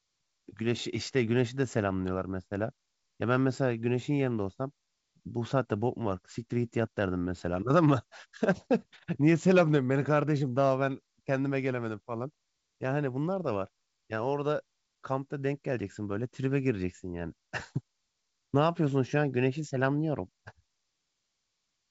Güneşi işte güneşi de selamlıyorlar mesela. Ya ben mesela güneşin yerinde olsam bu saatte bok mu var? Siktir git yat derdim mesela anladın mı? Niye selam diyorsun beni kardeşim daha ben kendime gelemedim falan. Ya hani bunlar da var. Yani orada kampta denk geleceksin böyle tribe gireceksin yani. Ne yapıyorsun şu an? Güneşi selamlıyorum.